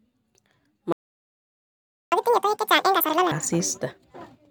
makitinye toek chechang eng kasari lolei asis